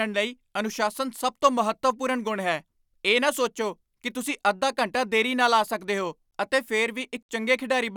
ਬਣਨ ਲਈ ਅਨੁਸ਼ਾਸਨ ਸਭ ਤੋਂ ਮਹੱਤਵਪੂਰਨ ਗੁਣ ਹੈ। ਇਹ ਨਾ ਸੋਚੋ ਕਿ ਤੁਸੀਂ ਅੱਧਾ ਘੰਟਾ ਦੇਰੀ ਨਾਲ ਆ ਸਕਦੇ ਹੋ ਅਤੇ ਫਿਰ ਵੀ ਇੱਕ ਚੰਗੇ ਖਿਡਾਰੀ